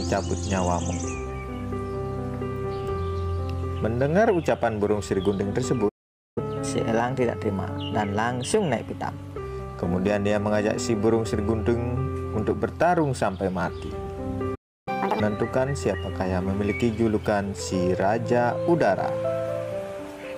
mencabut nyawamu." Mendengar ucapan burung sirigunding tersebut, si elang tidak terima dan langsung naik pitam. Kemudian dia mengajak si burung sirigunding untuk bertarung sampai mati untuk menentukan siapakah yang memiliki julukan si Raja Udara.